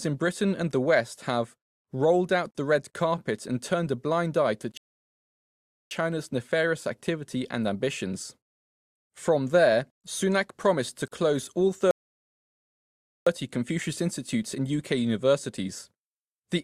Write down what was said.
in Britain and the West have rolled out the red carpet and turned a blind eye to China's nefarious activity and ambitions. From there, Sunak promised to close all 30 Confucius Institutes in UK universities. The